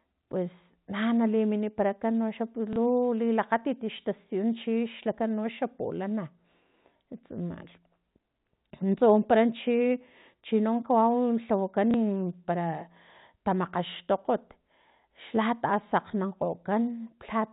pues na liminiparakan pus lu lilakgatit xtasiyu chix lakan noxa xa pulana tsamalh nuntsa wanpara chi chinon kawau lhawakan n para tamakgaxtokgot xlatasakgnankgokan lha